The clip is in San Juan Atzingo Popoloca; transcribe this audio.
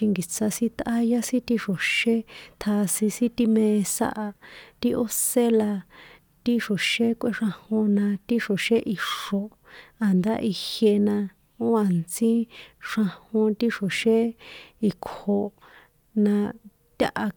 tjinki̱tsa sin tꞌáyá sin ti xro̱xé ṭjasin sin ti mesa a, ti ósé la, ti xro̱xé kꞌuéxranjon na ti xro̱xé ixro̱, a̱ndá ijie na ó a̱ntsí xrajon ti xro̱xé ikjo, na- a, tiáha